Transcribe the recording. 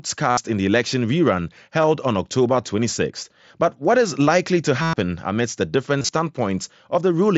cast in the election rerun held on October 26. But what is likely to happen amidst the different standpoints of the ruling